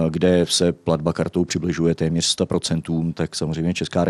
kde se platba kartou přibližuje téměř 100%, tak samozřejmě Česká